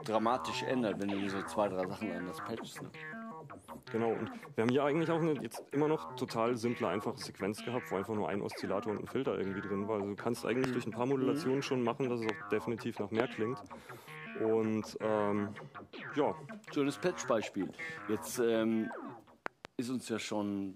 dramatisch ändert, wenn du so zwei, drei Sachen anders patchst. Ne? Genau, und wir haben hier eigentlich auch eine jetzt immer noch total simple, einfache Sequenz gehabt, wo einfach nur ein Oszillator und ein Filter irgendwie drin war. Also du kannst eigentlich mhm. durch ein paar Modulationen schon machen, dass es auch definitiv nach mehr klingt. Und ähm, ja. Schönes Patch-Beispiel. Jetzt ähm, ist uns ja schon